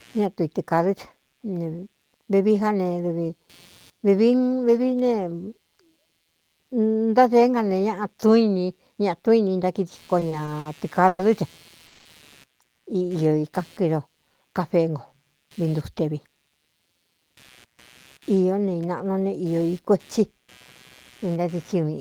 ñátuvi tɨkadú́ tsa ne vevií já ne dɨvi vevií ne ntádēé nga ne ñaꞌa tú ini ñaꞌa tún ini ntákí diko ña tɨkadú́ tsɨ iiō ikankɨ do kafeé ngo vii ntute vi īó ne inaꞌnu ne iō i kuetsí ni ntáde tsiu ñiꞌi